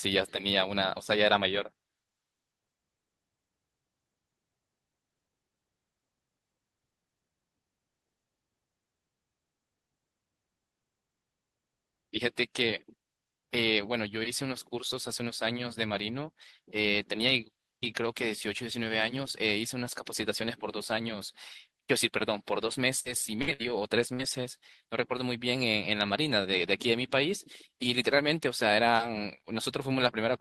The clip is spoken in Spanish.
sí, ya tenía una, o sea, ya era mayor. Fíjate que, eh, bueno, yo hice unos cursos hace unos años de marino, eh, tenía y, y creo que 18, 19 años, eh, hice unas capacitaciones por dos años Yo sí, perdón, por dos meses y medio o tres meses, no recuerdo muy bien, en, en la Marina de, de aquí de mi país. Y literalmente, o sea, eran, nosotros fuimos la primera